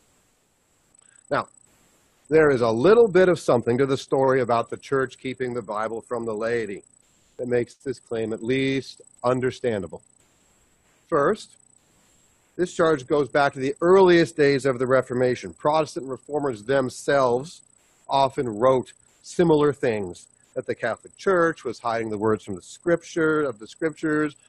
Now, there is a little bit of something to the story about the church keeping the Bible from the laity that makes this claim at least understandable. First, this charge goes back to the earliest days of the Reformation. Protestant reformers themselves often wrote similar things that the Catholic Church was hiding the words from the scripture of the scriptures